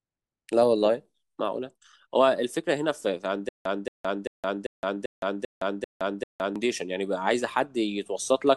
لا والله معقولة هو الفكرة هنا في في عندنا بالريكومنديشن يعني بقى عايزة حد يتوسط لك